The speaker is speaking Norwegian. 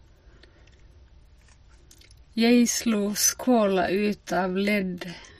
- Jeg slo skåla ut av ledd